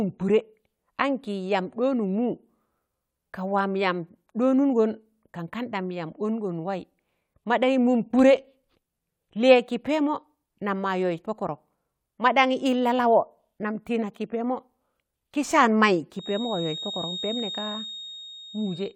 mụụm kụdẹ ankị yamb ɗọọnụg mụụ ka waam yamb ɗọọnụngọn kan kandam yamb ọngọn waị maɗaṇyị mụụm kụdẹ lịyẹ kị pẹẹmọ nam ma yọịs pọ kọdọk mọɗaṇyị ịl lalawọ nam tịịna pị pẹẹmọ kị saan maị kị pẹẹmọ wa yọịz pọ kọdọk pẹẹm nẹẹga mụụjẹ